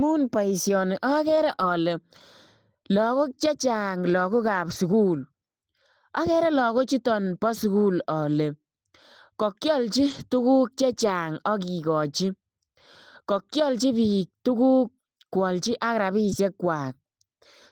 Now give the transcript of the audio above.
boisoni akere ale lagok chechang, lagokap sukul. Akere lagok chuton bo sukul ale kakialchi tuguk chechang akikochi. Kakialchi biik tuguk kwalchi ak rabisiek kwai.